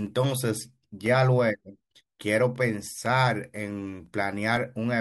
Entonces, ya luego quiero pensar en planear un